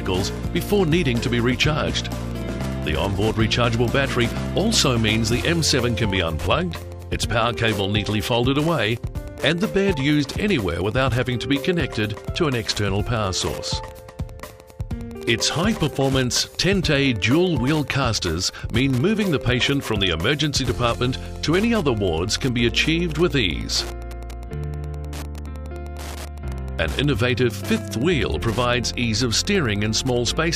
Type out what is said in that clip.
cycles before needing to be recharged. The onboard rechargeable battery also means the M7 can be unplugged, its power cable neatly folded away, and the bed used anywhere without having to be connected to an external power source. Its high-performance Tente dual-wheel casters mean moving the patient from the emergency department to any other wards can be achieved with ease. An innovative fifth wheel provides ease of steering in small spaces